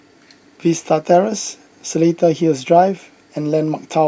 Vista Terrace Seletar Hills Drive and Landmark